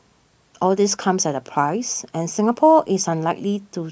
all this comes at a price and Singapore is unlikely to